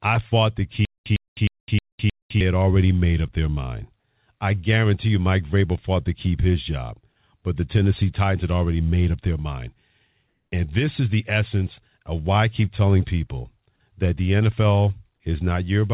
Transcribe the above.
"I fought to keep they had already made up their mind." I guarantee you Mike Vrabel fought to keep his job, but the Tennessee Titans had already made up their mind. And this is the essence of why I keep telling people that the NFL is not year by